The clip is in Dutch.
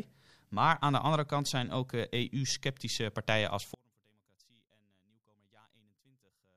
Maar aan de andere kant zijn ook EU-sceptische e partijen als Forum voor Democratie en nieuwkomer Ja21